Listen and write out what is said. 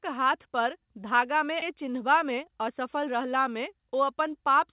हाथ पर धागामे चिन्हबामे असफल रहलामे ओ अपन पाप